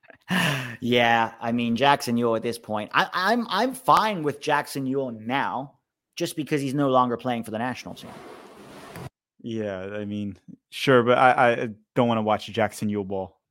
yeah, I mean Jackson Yueill at this point. I, I'm I'm fine with Jackson Yueill now, just because he's no longer playing for the national team. Yeah, I mean, sure, but I, I don't want to watch Jackson Yueill ball.